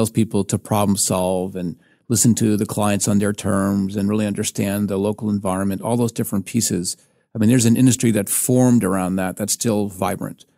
salespeople to problem solve and listen to the clients on their terms and really understand the local environment, all those different pieces. I mean, there's an industry that formed around that that's still vibrant.